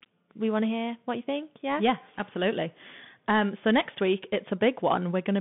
we want to hear what you think. Yeah, yeah, absolutely. Um, so next week, it's a big one. We're going to